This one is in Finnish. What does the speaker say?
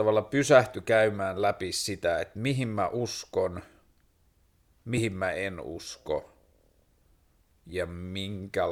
tavalla pysähtyi käymään läpi sitä, että mihin mä uskon, mihin mä en usko ja minkälaisena